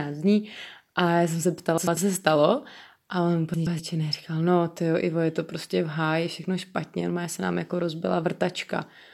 dní a já jsem se ptala, co se stalo a on byl zničený, říkal, no ty jo, Ivo, je to prostě v háji, všechno špatně, má se nám jako rozbila vrtačka.